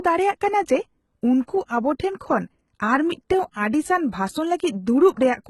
ᱫᱟᱲᱮᱭᱟᱜ ᱠᱟᱱᱟ ᱡᱮ ᱩᱱᱠᱩ ᱟᱵᱚᱴᱷᱮᱱ ᱠᱷᱚᱱ ᱟᱨ ᱢᱤᱫᱴᱟᱝ ᱟᱹᱲᱤᱥᱟᱱ ᱵᱷᱟᱥᱚᱱ ᱞᱟᱹᱜᱤᱫ ᱫᱩᱲᱩᱵ ᱨᱮᱭᱟᱜ ᱠᱚ